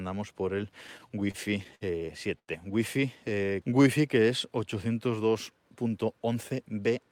andamos por el Wi-Fi 7. Eh, Wi-Fi, Wi-Fi que es 802.11b